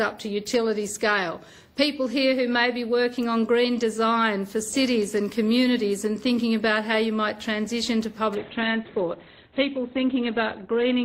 up to utility scale people here who may be working on green design for cities and communities and thinking about how you might transition to public transport, people thinking about greening